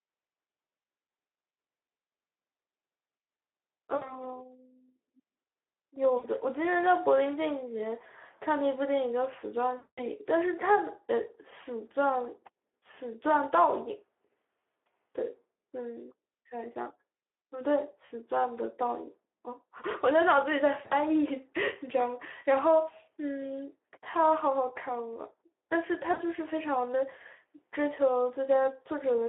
嗯。有的，我之前在柏林电影节看了一部电影叫《死钻影》，但是它呃，《死钻，死钻倒影》对，嗯，看一下，嗯，对，《死钻的倒影》哦，我在脑子里在翻译，你知道吗？然后嗯，它好好看啊，但是它就是非常的追求作家作者的